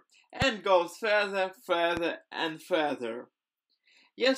and goes further, further and further. Your